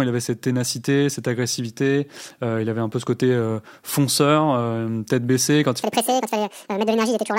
il avait cette ténacité, cette agressivité, il avait un peu ce côté fonceur, tête baissée, quand il fallait presser, quand il fallait mettre de l'énergie, il était toujours